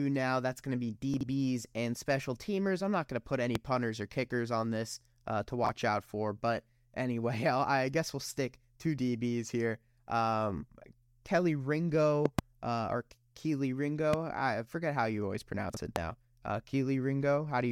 now. That's going to be DBs and special teamers. I'm not going to put any punters or kickers on this uh, to watch out for, but anyway, I'll, i guess we'll stick to DBs here. Um, Kelly Ringo uh, or Keely Ringo. I forget how you always pronounce it now. Uh, Keely Ringo. How do you